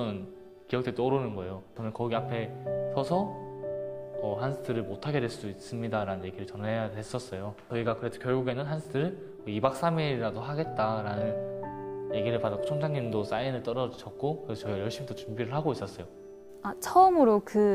기억들이 떠오르는 거예요. 저는 거기 앞에 서서 어, 한스트를 못하게 될 수도 있습니다라는 얘기를 전해야 했었어요. 저희가 그래도 결국에는 한스트를 2박 뭐 3일이라도 하겠다라는 얘기를 받았고 총장님도 사인을 떨어졌고 그래서 저희가 열심히 또 준비를 하고 있었어요. 아, 처음으로 그